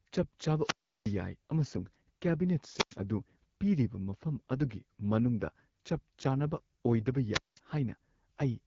ꯆꯞ ꯆꯥꯕ ꯌꯥꯏ, ꯑꯃꯁꯨꯡ ꯀꯦꯕꯤꯅꯦꯠꯁꯤꯡ ꯑꯗꯨ ꯄꯤꯔꯤꯕ ꯃꯐꯝ ꯑꯗꯨꯒꯤ ꯃꯅꯨꯡꯗ ꯆꯞ ꯆꯥꯅꯕ ꯑꯣꯏꯗꯕ ꯍꯥꯏꯅ ꯑꯩ